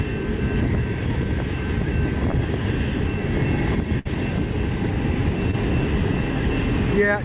Yeah,